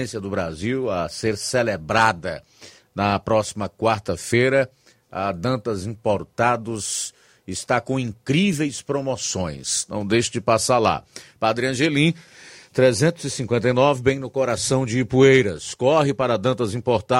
do Brasil a ser celebrada na próxima quarta-feira. A Dantas Importados está com incríveis promoções. Não deixe de passar lá. Padre Angelim 359, bem no coração de Ipueiras. Corre para Dantas Importados